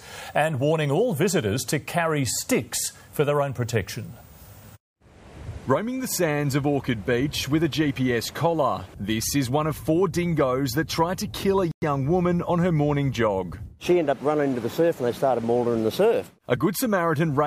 and warning all visitors to carry sticks for their own protection. Roaming the sands of Orchid Beach with a GPS collar, this is one of four dingoes that tried to kill a young woman on her morning jog. She ended up running into the surf and they started mauling in the surf. A Good Samaritan